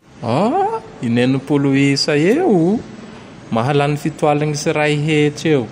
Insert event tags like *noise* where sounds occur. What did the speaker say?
*hesitation* *noise* Inenimpolo isa eo o! Mahalany fito aligne sy ray hetsy eo. *noise*